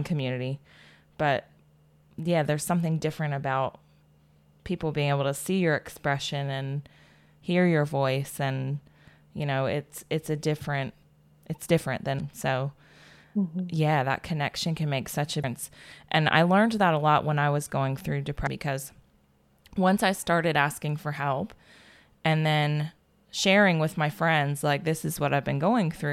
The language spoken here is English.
community, but yeah, there's something different about people being able to see your expression and hear your voice and you know, it's it's a different it's different than So mm-hmm. yeah, that connection can make such a difference. And I learned that a lot when I was going through depression because once I started asking for help and then sharing with my friends like this is what I've been going through,